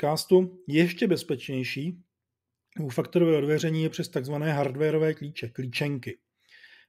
podcastu, ještě bezpečnější u faktorového odvěření je přes takzvané hardwareové klíče, klíčenky.